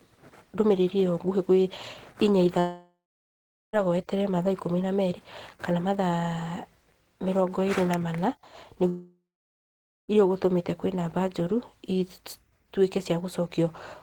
ndũmĩrĩri ĩyo nguhĩ gwĩ inya, ithano, nĩwĩragwo weterere mathaa ikũmi na merĩ kana mathaa mĩrongo ĩrĩ na mana nĩguo irĩa ũgũtũmĩte kũrĩ namba njũru, ituĩke cia gũcokio